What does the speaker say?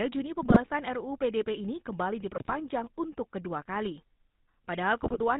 Juni pembahasan RUU PDP ini kembali diperpanjang untuk kedua kali. Padahal kebutuhan